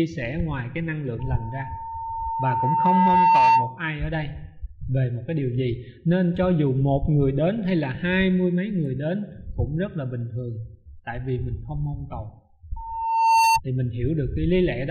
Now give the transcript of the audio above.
sẻ ngoài cái năng lượng lành ra và cũng không mong cầu một ai ở đây về một cái điều gì nên cho dù một người đến hay là hai mươi mấy người đến cũng rất là bình thường tại vì mình không mong cầu thì mình hiểu được cái lý lẽ